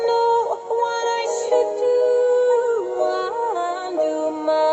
know what I should do. Undo